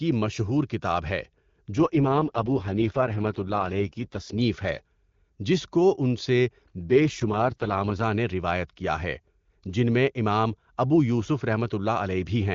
کی مشہور کتاب ہے جو امام ابو حنیفہ رحمۃ اللہ علیہ کی تصنیف ہے، جس کو اُن سے بے شمار تلامذہ نے روایت کیا ہے، جن میں امام ابو یوسف رحمۃ اللہ علیہ بھی ہیں۔